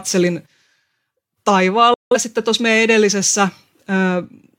katselin taivaalle sitten tuossa meidän edellisessä ö,